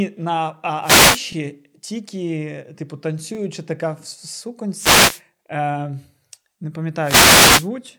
на а, афіші тільки, типу, танцююча така в суконці. Е, Не пам'ятаю, як її звуть.